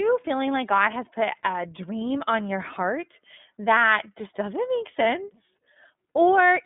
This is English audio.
feeling like God has put a dream on your heart that just doesn't make sense? Or